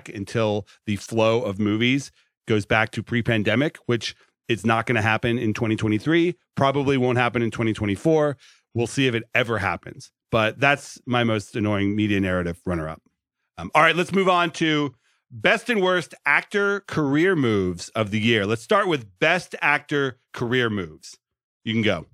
until the flow of movies goes back to pre pandemic, which it's not going to happen in 2023, probably won't happen in 2024. We'll see if it ever happens. But that's my most annoying media narrative runner up. Um, all right, let's move on to best and worst actor career moves of the year. Let's start with best actor career moves. You can go.